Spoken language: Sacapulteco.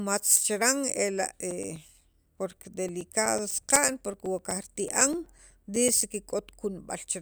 kumatz chiran ela' porque delicado saqa'n porque wo kajriti'an disque k'ot kunub'al